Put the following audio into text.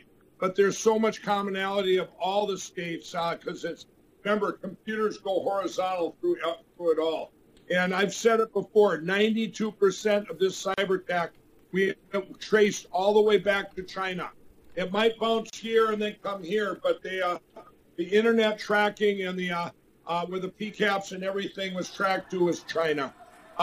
But there's so much commonality of all the states because uh, it's, remember, computers go horizontal through, uh, through it all. And I've said it before, 92% of this cyber attack we traced all the way back to China. It might bounce here and then come here, but they, uh, the internet tracking and the uh, uh, where the PCAPs and everything was tracked to was China.